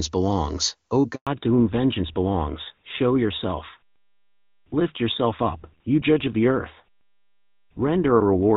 belongs, O God to whom vengeance belongs, show yourself. Lift yourself up, you judge of the earth. Render a reward